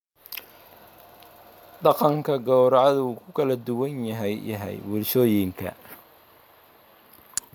Dhaqanka gawracadu wuu ku kala duwan yahay bulshooyinka.